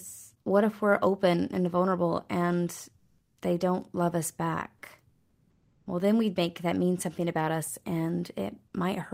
what if we're open and vulnerable and they don't love us back? Well, then we'd make that mean something about us and it might